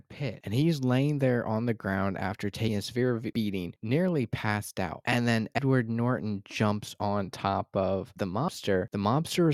Pitt, and he's laying there on the ground after taking a severe beating, nearly passed out. And then Edward Norton jumps on top of the mobster. The mobster